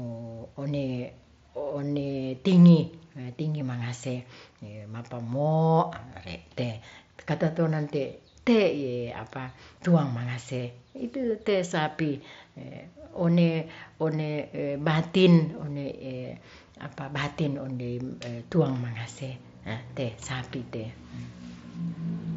one tingi, tingi mangase. mapa moo arete katatonan te te apa tuang mangase itu te sapi one one batin one batin onde tuang mangase te sapi te